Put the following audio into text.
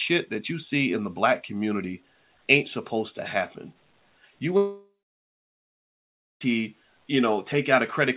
shit that you see in the black community ain't supposed to happen. You auntie, you know, take out a credit